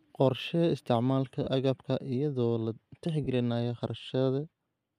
Qorshee isticmaalka agabka iyadoo la tixgelinayo kharashyada